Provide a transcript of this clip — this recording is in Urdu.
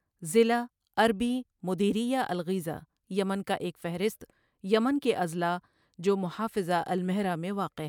ضلع عربی مديرية الغيظة یمن کا ایک فہرست یمن کے اضلاع جو محافظہ المہرہ میں واقع